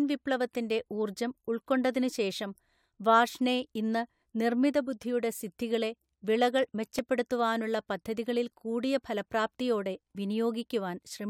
ജീൻവിപ്ലവത്തിൻ്റെ ഊർജ്ജം ഉൾക്കൊണ്ടതിനുശേഷം വാർഷ്ണേ ഇന്ന്, നിർമിതബുദ്ധിയുടെ സിദ്ധികളെ വിളകൾ മെച്ചപ്പെടുത്തുവാനുള്ള പദ്ധതികളിൽ കൂടിയ ഫലപ്രാപ്തിയോടെ വിനിയോഗിക്കുവാൻ